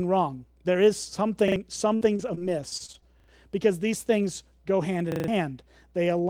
wrong. There is something, something's amiss because these things go hand in hand, they